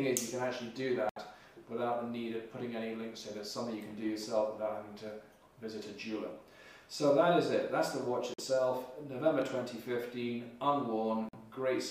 is you can actually do that without the need of putting any links in it's something you can do yourself without having to visit a jeweler so that is it, that's the watch itself, November 2015, unworn, great